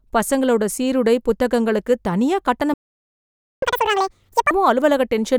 பசங்களோட சீருடை, புத்தகங்களுக்கு தனியாக கட்டணம் கட்ட சொல்றாங்களே... எப்பவும் அலுவலக டென்ஷன்ல